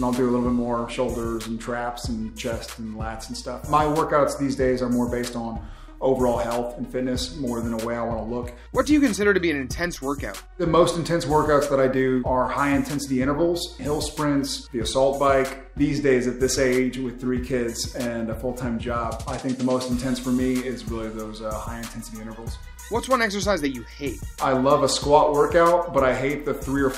I'll do a little bit more shoulders and traps and chest and lats and stuff. My workouts these days are more based on overall health and fitness more than a way I want to look. What do you consider to be an intense workout? The most intense workouts that I do are high intensity intervals, hill sprints, the assault bike, these days at this age with three kids and a full-time job, I think the most intense for me is really those uh, high intensity intervals. What's one exercise that you hate? I love a squat workout, but I hate the three or